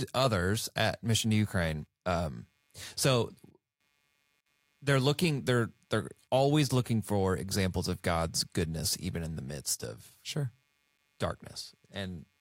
others at Mission to Ukraine um so they're looking they're they're always looking for examples of God's goodness even in the midst of sure darkness and